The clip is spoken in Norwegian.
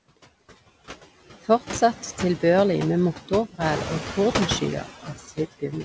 Fortsatt tilbørlig med motorvræl og tordenskyer av svidd gummi.